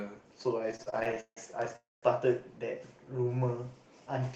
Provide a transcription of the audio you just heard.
so is I I started that rumor until